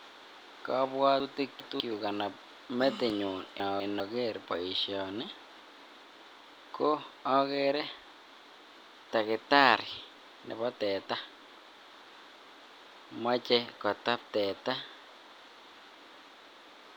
kobwotutikyuk anan metinyun inoker boishoni ko agere takitari nepo teta ,moche kotap teta